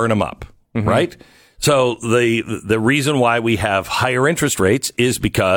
burn them up, mm-hmm. right? So the the reason why we have higher interest rates is because